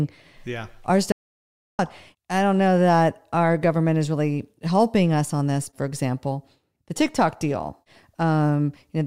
yeah. our stuff cloud." I don't know that our government is really helping us on this. For example, the TikTok deal, um, you know,